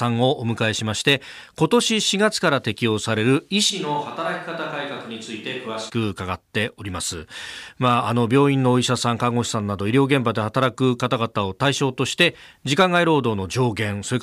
さんをお迎えしまして今年4月から適用される医師の働き方改革について詳しく伺っております、まあ、あの病院のお医者さん看護師さんなど医療現場で働く方々を対象として時間外労働の上限それ